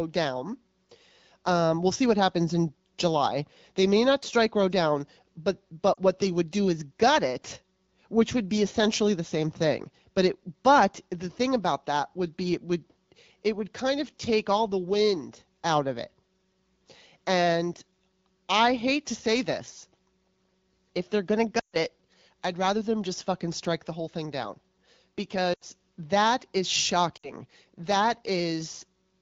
down. Um, we'll see what happens in July. They may not strike Roe down, but but what they would do is gut it, which would be essentially the same thing. But it, but the thing about that would be it would, it would kind of take all the wind out of it. And I hate to say this. If they're going to gut it, I'd rather them just fucking strike the whole thing down because that is shocking. That is